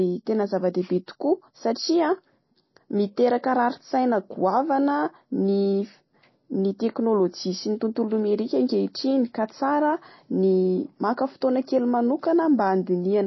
ary tena zavadehibe tokoa. Satria miteraka rarin-tsaina goavana ny-ny teknolojia sy ny tontolo nomerika ankehitriny. Ka tsara ny maka fotoana kely manokana mba andinihana